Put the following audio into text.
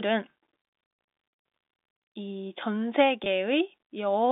오늘은 이 전 세계의